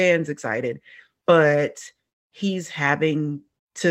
fans excited. But he's having to,